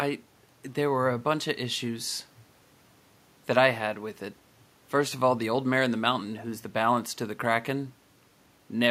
I there were a bunch of issues that I had with it. First of all, the old mare in the mountain, who's the balance to the kraken, never